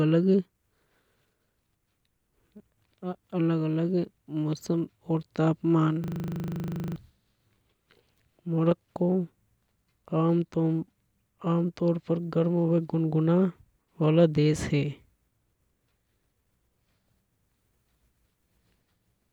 अलग अलग-अलग मौसम और तापमान मोड़को आम तौर पर गर्म व गुनगुना वाला देश।